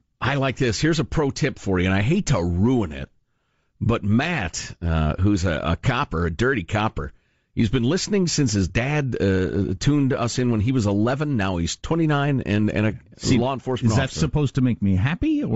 I like this. Here's a pro tip for you, and I hate to ruin it, but Matt, uh, who's a, a, copper, a dirty copper, he's been listening since his dad uh, tuned us in when he was 11. Now he's 29 and, and a See, law enforcement is officer. that supposed to make me happy? Or?